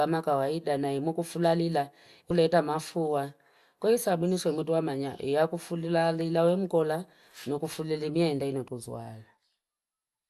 kama kawaida. Naimu kufula lila, ikuleta mafuwa. Koi sabuni soe mtuwamanya. Ia kufulila lila. Uemkula, nukufuli li mie indayina tukuzuala.